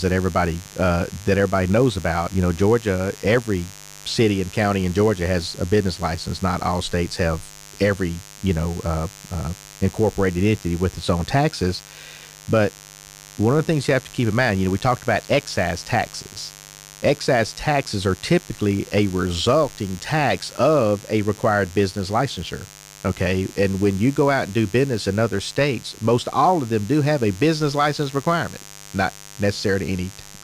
that everybody uh, that everybody knows about. You know, Georgia, every city and county in Georgia has a business license. Not all states have every you know uh, uh incorporated entity with its own taxes, but one of the things you have to keep in mind, you know, we talked about excise taxes. Excise taxes are typically a resulting tax of a required business licensure. Okay. And when you go out and do business in other states, most all of them do have a business license requirement, not necessarily any tax,